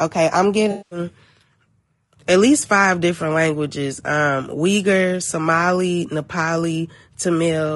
Okay, I'm getting at least five different languages um, Uyghur, Somali, Nepali, Tamil,